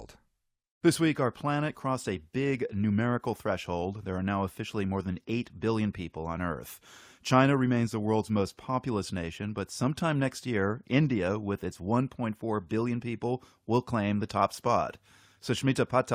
This week, our planet crossed a big numerical threshold. There are now officially more than 8 billion people on Earth. China remains the world's most populous nation, but sometime next year, India, with its 1.4 billion people, will claim the top spot. Sushmita Pathak